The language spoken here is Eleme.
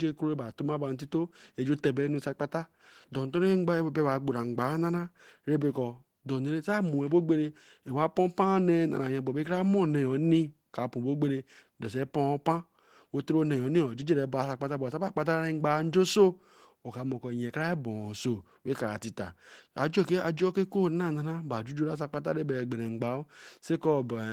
ku ma bae tamaba ntito aju tebe nu akpata, do tiren ngbao ba bey ngbao nana rebe kor do nee sai mo bogbere ka punpae nee naraye but kara mor enee ka pun ogbere doso pun pan, in nor jujiri a ban so akpata, ngbao joso a mor ko aye kra bonru so eh kra titia. Dra nnee ka kpata juen so bo kor sari